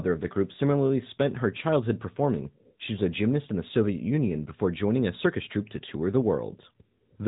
of the group, similarly spent her childhood performing. She was a gymnast in the Soviet Union before joining a circus troupe to tour the world.